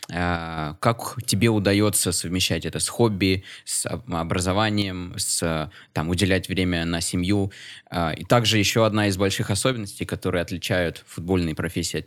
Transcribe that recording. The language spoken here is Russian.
А, как тебе удается совмещать это с хобби, с образованием, с там, уделять время на семью? И также еще одна из больших особенностей, которые отличают футбольные профессии от